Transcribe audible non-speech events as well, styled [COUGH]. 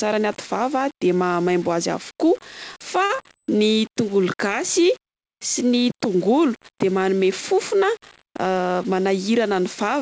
ny aty vava de mahamaimbo azy avokoa, fa ny tongolo gasy sy ny tongolo dia manome fofona [HESITATION] manahirana ny vava